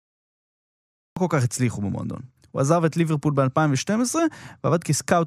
כל כך הצליחו במונדון. הוא עזב את ליברפול ב-2012 ועבד כסקאוט